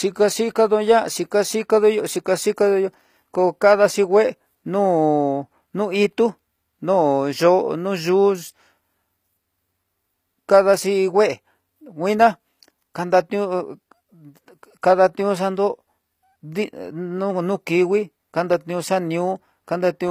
xhika xhika ndo ya'á xhika xhika ndo yu xhika xhika nduyu, ko kadaxhi ngue no itú, no'ó yo'ó no yúu kadaxhi ngue nguiná kadanió kadandió xandó, dii dii no kingui kadanió xanió kadantió